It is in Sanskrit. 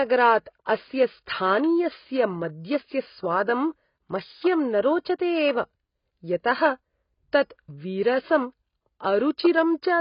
अस्य स्थानीयस्य मद्यस्य स्वादं मह्यं न रोचते एव, यतः तत् विरसम् अरुचिरं च